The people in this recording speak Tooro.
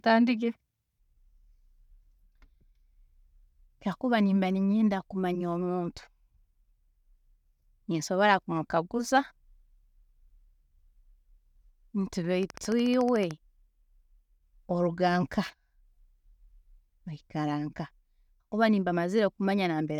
kakuba mba ninyenda kumanya omuntu, ninsobola kumukaguza nti baitu iwe oruga nkaha, oyikara nkaha oba nimba mazire kumanya nambere